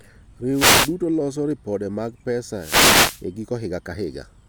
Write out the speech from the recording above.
Riwruoge duto loso ripode mag pesa e giko higa ka higa.